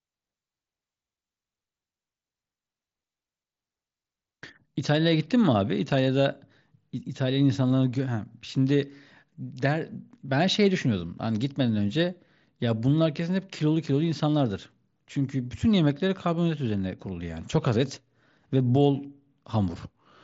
İtalya'ya gittin mi abi? İtalya'da İ- İtalyan insanları... gö- Ha, şimdi der... ben şey düşünüyordum. Hani gitmeden önce ya bunlar kesin hep kilolu kilolu insanlardır. Çünkü bütün yemekleri karbonhidrat üzerine kurulu yani. Çok az et ve bol hamur.